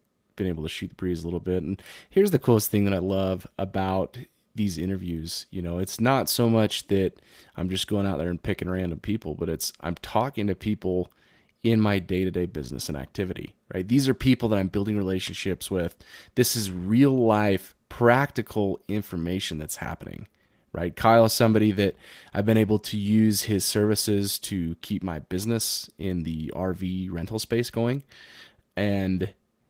been able to shoot the breeze a little bit, and here's the coolest thing that I love about these interviews. You know, it's not so much that I'm just going out there and picking random people, but it's I'm talking to people in my day to day business and activity, right? These are people that I'm building relationships with. This is real life, practical information that's happening, right? Kyle is somebody that I've been able to use his services to keep my business in the RV rental space going. And,